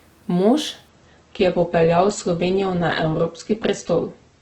Mož, ki je popeljal Slovenijo na evropski prestol.